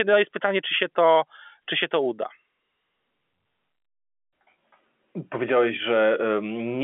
no, jest pytanie, czy się to, czy się to uda. Powiedziałeś, że nie